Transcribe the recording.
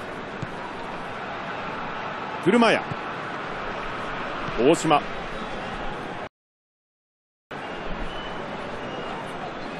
車屋大島